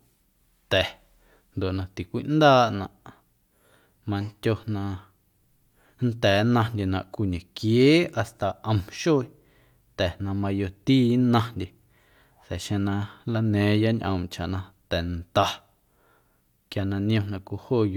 ta̱ ndoꞌ na ticwiꞌndaaꞌnaꞌ mandyo na nnda̱a̱ nnaⁿndyenaꞌ cwii ñequiee hasta ꞌom xuee ta̱ na mayoti nnaⁿndye sa̱a̱ xeⁿ na nlana̱a̱ⁿya chaꞌ na ta̱nda quia na niomnaꞌ cwii joo